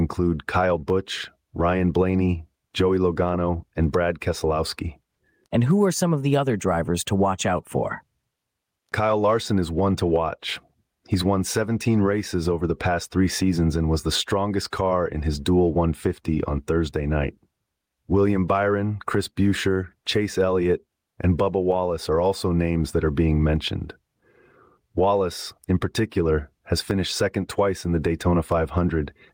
include Kyle Busch, Ryan Blaney, Joey Logano, and Brad Keselowski. And who are some of the other drivers to watch out for? Kyle Larson is one to watch. He's won 17 races over the past three seasons and was the strongest car in his dual 150 on Thursday night. William Byron, Chris Buescher, Chase Elliott, and Bubba Wallace are also names that are being mentioned. Wallace, in particular, has finished second twice in the Daytona 500